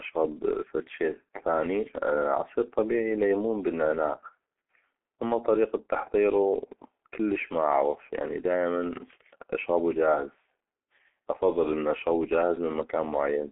اشغب فدشي ثاني عصير طبيعي ليمون بالنعناع همه طريقة تحضيرو كلش ما اعغف يعني دائما اشغبو جاهز افضل انو اشغبو جاهز من مكان معين